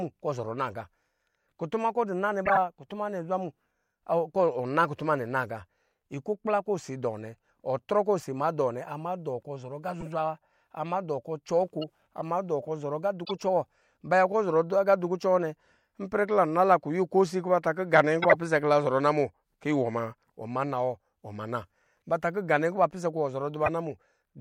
mu kɔɔzɔrɔ naga kutuma kɔ ɔdɔ zɔrɔ nɛ kutums nɛ adɔ zwa mu kɔ ɔna kutuma nɛ na ga ikukpla ko osi dɔ nɛ ɔtrɔ kɔ osi ama dɔ nɛ ama dɔ kɔ ɔ zɔrɔ aqa zuzwa wa ama dɔ kɔ ɔcɔ oko ama dɔ kɔ zɔrɔ aga zuzwa su kucɔ mbaya kɔ ɔ zɔrɔ aga dɔ kucɔ wɔ nɛ ipɛrɛ kɔ la na la kuyo iko asi kɔ ba ta kɔ gan ɛ kɔ la pisɛ kɔ la zɔrɔ na mo kɔ iwɔ ma wɔ ma nna wɔ ɔma na, ba ta kɔ nga nɛ kɔ iwɔ nzɔ rɔ dɔ ba nabo